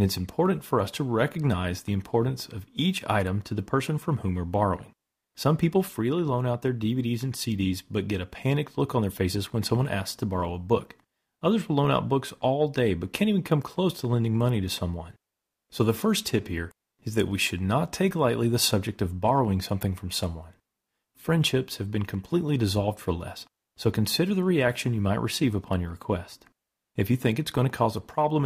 it's important for us to recognize the importance of each item to the person from whom we're borrowing. Some people freely loan out their DVDs and CDs, but get a panicked look on their faces when someone asks to borrow a book. Others will loan out books all day, but can't even come close to lending money to someone. So, the first tip here is that we should not take lightly the subject of borrowing something from someone. Friendships have been completely dissolved for less, so consider the reaction you might receive upon your request. If you think it's going to cause a problem